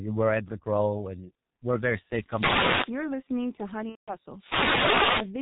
we're able to grow, and we're a very safe company. You're listening to Honey Hustle, a video